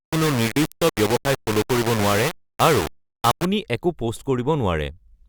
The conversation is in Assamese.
কোনো নিৰ্দিষ্ট ব্যৱসায় "ফ'লো" কৰিব নোৱাৰে আৰু আপুনি একো পোষ্ট কৰিব নোৱাৰে।